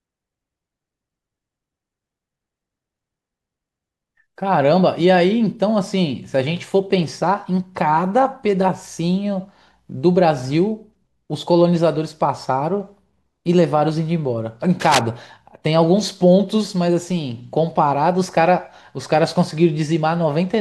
Caramba, e aí então, assim, se a gente for pensar em cada pedacinho do Brasil, os colonizadores passaram e levaram os índios embora. Em cada. Tem alguns pontos, mas assim, comparado, os cara, os caras conseguiram dizimar